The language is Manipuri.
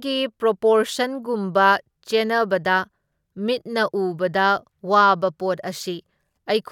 ꯄ꯭ꯔꯣꯄꯣꯔꯁꯟꯒꯨꯝꯕ ꯆꯦꯟꯅꯕꯗ ꯃꯤꯠꯅ ꯎꯕꯗ ꯋꯥꯕ ꯄꯣꯠ ꯑꯁꯤ